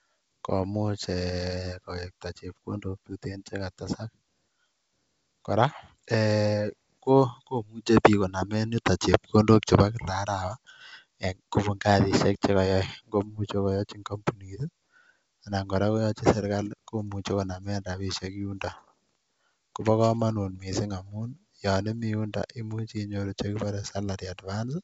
komuch kowekta chepkondok tutin chekatesak kora komuchei biik konamin yutok chepkondok chebo kila arawa kobun kasishek chekayoei komuchei ko kayochi kampunit anan kora koyoche serikali komuche konamen rabishek yundo kobo kamanut mising' amun nyon imi yundo komuch inyoru chekiborei salary advance